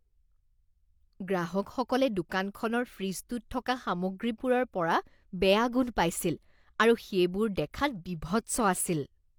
গ্ৰাহকসকলে দোকানখনৰ ফ্ৰিজটোত থকা সামগ্ৰীবোৰৰ পৰা বেয়া গোন্ধ পাইছিল আৰু সেইবোৰ দেখাত বীভৎস আছিল।